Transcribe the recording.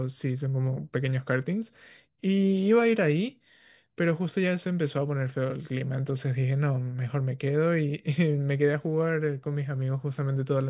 sí son como pequeños kartings. Y iba a ir ahí, pero justo ya se empezó a poner feo el clima, entonces dije, no, mejor me quedo y, y me quedé a jugar eh, con mis amigos justamente toda la